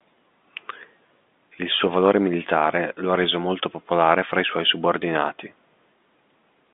Il suo valore militare lo ha reso molto popolare fra i suoi subordinati.